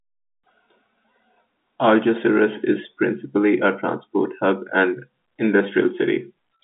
Algeciras is principally a transport hub and industrial city.